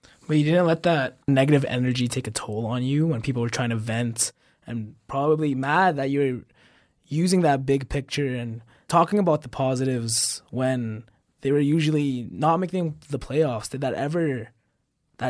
But you didn't let that negative energy take a toll on you when people were trying to vent and probably mad that you're using that big picture and talking about the positives when they were usually not making the playoffs. Did that ever, that